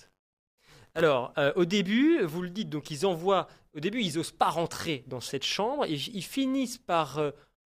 Alors, au début, vous le dites, donc ils envoient, au début, ils n'osent pas rentrer dans cette chambre et ils finissent par